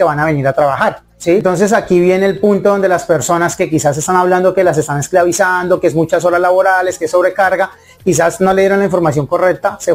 que van a venir a trabajar. Entonces aquí viene el punto donde las personas que quizás están hablando que las están esclavizando, que es muchas horas laborales, que es sobrecarga, quizás no le dieron la información correcta, se